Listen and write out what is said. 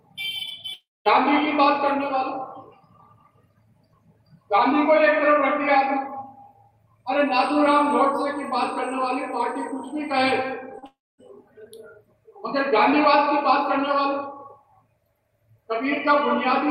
गांधी की बात करने वाला गांधी को एक तरफ रख दिया आपने अरे नाथूराम गोडसे की बात करने वाली पार्टी कुछ भी कहे मगर गांधीवाद की बात करने वाले कबीर का बुनियादी